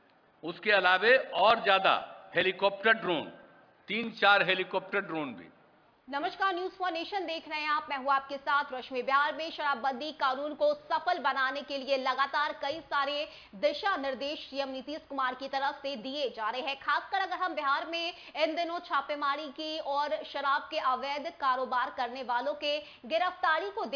उसके अलावे और ज़्यादा हेलीकॉप्टर ड्रोन तीन चार हेलीकॉप्टर ड्रोन भी नमस्कार न्यूज फॉर नेशन देख रहे हैं आप मैं हूं आपके साथ रश्मि बिहार में शराबबंदी कानून को सफल बनाने के लिए लगातार कई सारे दिशा निर्देश सीएम नीतीश कुमार की तरफ से दिए जा रहे हैं खासकर अगर हम बिहार में इन दिनों छापेमारी की और शराब के अवैध कारोबार करने वालों के गिरफ्तारी को